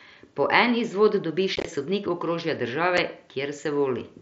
Po en izvod dobi še sodnik okrožja države, kjer se voli.